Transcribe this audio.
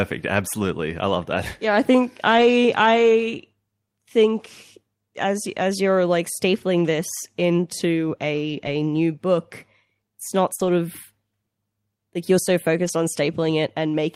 perfect. Absolutely. I love that. Yeah, I think I I think as as you're like stapling this into a a new book, it's not sort of like you're so focused on stapling it and making